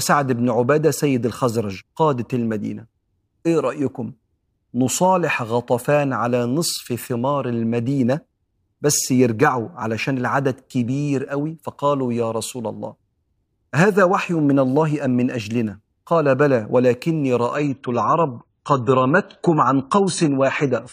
وسعد بن عبادة سيد الخزرج قادة المدينة إيه رأيكم نصالح غطفان على نصف ثمار المدينة بس يرجعوا علشان العدد كبير قوي فقالوا يا رسول الله هذا وحي من الله أم من أجلنا قال بلى ولكني رايت العرب قد رمتكم عن قوس واحده